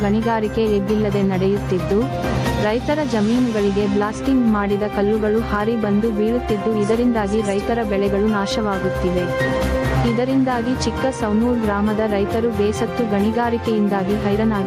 ಗಣಿಗಾರಿಕೆ ಎಗ್ಗಿಲ್ಲದೆ ನಡೆಯುತ್ತಿದ್ದು ರೈತರ ಜಮೀನುಗಳಿಗೆ ಬ್ಲಾಸ್ಟಿಂಗ್ ಮಾಡಿದ ಕಲ್ಲುಗಳು ಹಾರಿ ಬಂದು ಬೀಳುತ್ತಿದ್ದು ಇದರಿಂದಾಗಿ ರೈತರ ಬೆಳೆಗಳು ನಾಶವಾಗುತ್ತಿವೆ ಇದರಿಂದಾಗಿ ಚಿಕ್ಕ ಸೌನೂರ್ ಗ್ರಾಮದ ರೈತರು ಬೇಸತ್ತು ಗಣಿಗಾರಿಕೆಯಿಂದಾಗಿ